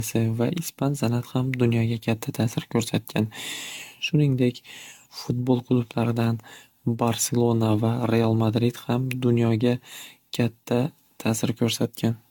va ispan san'ati ham dunyoga katta ta'sir ko'rsatgan shuningdek fudbol klublaridan barcelona va realmadrid ham dunyoga katta ta'sir ko'rsatgan.